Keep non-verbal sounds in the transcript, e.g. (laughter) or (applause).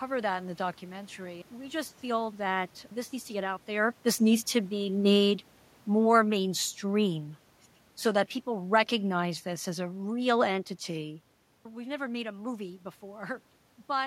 cover that in the documentary. We just feel that this needs to get out there. This needs to be made more mainstream so that people recognize this as a real entity. We've never made a movie before, (laughs) but